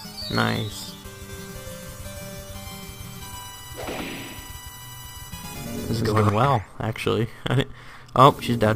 Nice. This is going well, actually. oh, she's dead.